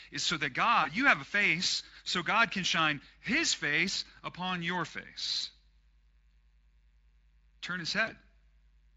is so that God, you have a face, so God can shine his face upon your face. Turn his head,